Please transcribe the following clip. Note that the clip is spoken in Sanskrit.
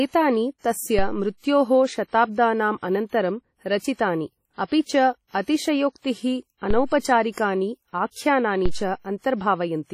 एतानि तस्य मृत्योः शताब्दानाम् अनन्तरं रचितानि, अपि च अतिशयोक्तिः, अनौपचारिकानि आख्यानानि च अन्तर्भावयन्ति।